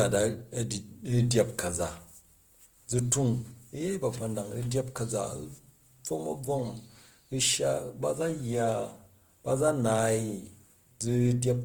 dyep ka̱za, zu ting u yei ba̱kpa̱ndang u dyep ka̱za u̱ bvom a̱bvom u̱ shya ba za yya, ba za naai i zu̱ dyep